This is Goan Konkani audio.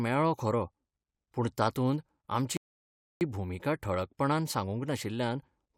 मेळ्ळो खरो पूण तातूंत आमची भुमिका ठळकपणान सांगूंक नाशिल्ल्यान